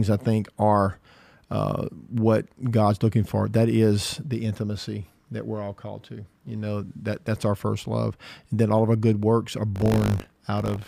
I think are uh, what God's looking for. That is the intimacy that we're all called to. You know, that that's our first love. And then all of our good works are born out of